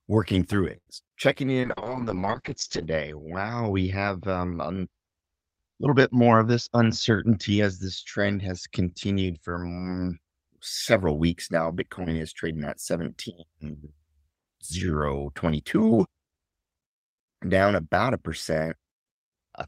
working through it. Checking in on the markets today. Wow, we have um, a little bit more of this uncertainty as this trend has continued for mm, several weeks now. Bitcoin is trading at 17,022, down about a percent.